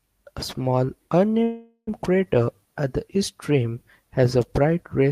A small, unnamed crater at the east rim has a bright ray